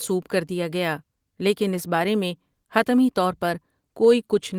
منسوب کردیا گیا لیکن اس بارے میں حتمی طور پر کوئی کچھ